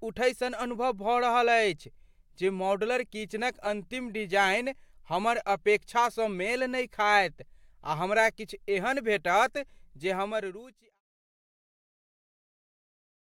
उठैसन अनुभव भऽ रहल अछि जे मॉड्यूलर किचनक अन्तिम डिजाइन हमर अपेक्षासँ मेल नहि खायत आ हमरा किछु एहन भेटत जे हमर रुचि या जरूरतक अनुरूप नहि होयत।